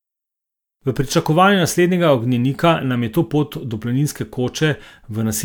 V pričakovanju naslednjega ognjenika nam je pot do planinske koče v